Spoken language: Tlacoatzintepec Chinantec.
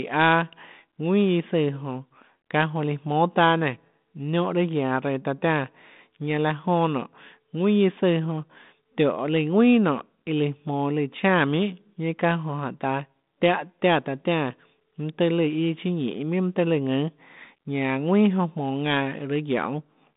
guionê